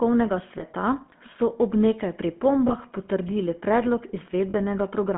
strokovnega sveta so ob nekaj pripombah potrdili predlog izvedbenega